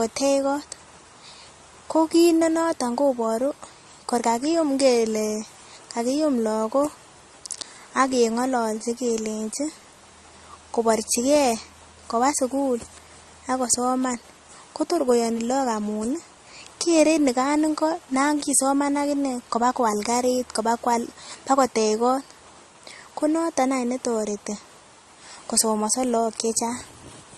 kotei kot ko kit nenoton koboru kor kakiyum ngele kakiyum lokok ak kengololchi kelenchi kiborchigee koba sukul ak kosoman Kotor koyoni lok amun nii okere nikan ingo non kosoman akinee kobakwal karit kobawak bakotai kot, ko noton any netoreti kosomoso lok chechang.